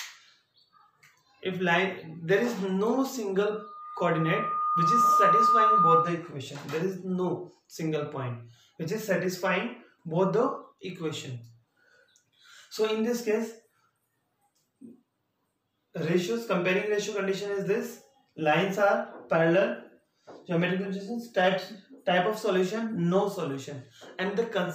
If line there is no single coordinate which is satisfying both the equation. There is no single point which is satisfying both the equation. So in this case, ratios comparing ratio condition is this: lines are parallel, geometric conditions, type type of solution, no solution, and the